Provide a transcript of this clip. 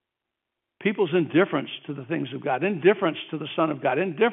people's indifference to the things of God, indifference to the Son of God, indifference